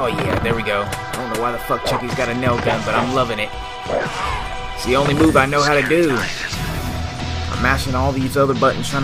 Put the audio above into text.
yeah, there we go. I don't know why the fuck Chucky's got a nail gun, but I'm loving it. It's the only move I know how to do. I'm mashing all these other buttons trying